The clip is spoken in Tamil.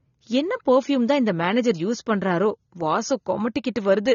என்ன பர்ஃபியூம் தான் இந்த மேனேஜர் யூஸ் பண்ணாரோ, வாசம் குமட்டிகிட்டு வருது.